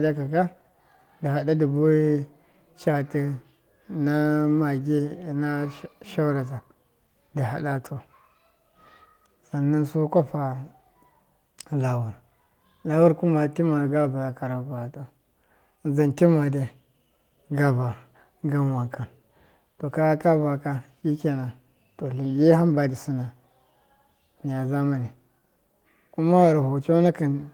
daka ka, dɨ hada dɨ buwai catɨ ɨna magi ɨna shoraza dɨ haɗa tu san nan su kwapa lawur, lawur kuma tima ga vaya karagowa tu, dzan timadai gan gava wanka, to kaga ga vaka, shɨkenan, to tlɨnji hamba di sɨnau niya zamani, kuma gharaho conakɨn.